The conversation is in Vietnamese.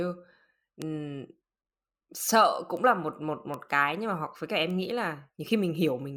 um, sợ cũng là một một một cái nhưng mà hoặc với cả em nghĩ là nhiều khi mình hiểu mình